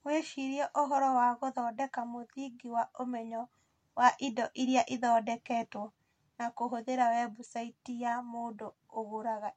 Wĩcirie ũhoro wa gũthondeka mũthingi wa ũmenyo wa indo iria ithondeketwo, na kũhũthĩra webusaĩti ya mũndũ ũgũraga